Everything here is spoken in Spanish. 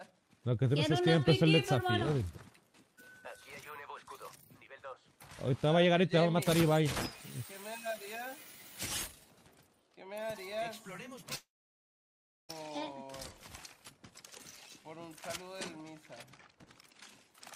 Lo que tenemos es que empezó el desafío. Hermano. Ahorita va a llegar y te va a matar Ibai. ¿Qué me haría? ¿Qué me haría? Exploremos por... Oh, por un saludo del misa.